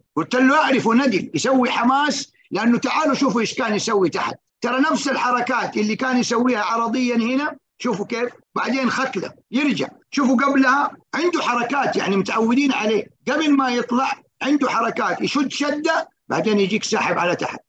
قلت له اعرف ندل يسوي حماس لانه تعالوا شوفوا ايش كان يسوي تحت ترى نفس الحركات اللي كان يسويها عرضيا هنا شوفوا كيف بعدين ختله يرجع شوفوا قبلها عنده حركات يعني متعودين عليه قبل ما يطلع عنده حركات يشد شده بعدين يجيك ساحب على تحت